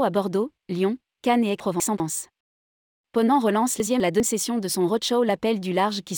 à Bordeaux, Lyon, Cannes et Aix-en-Provence. Ponant relance la deuxième session de son roadshow L'appel du large qui